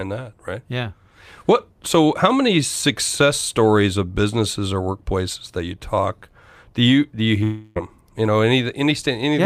that, right? Yeah. What? So, how many success stories of businesses or workplaces that you talk do you do you hear from? You know, any any anything